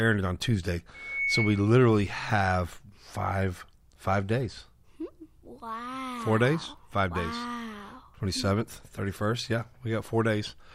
airing it on Tuesday so we literally have five five days. Wow. Four days, five wow. days. Twenty seventh, thirty first. Yeah, we got four days,